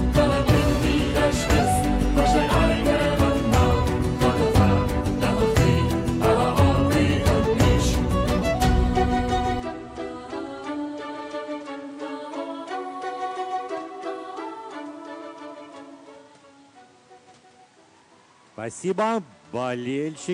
Спасибо, болельщики.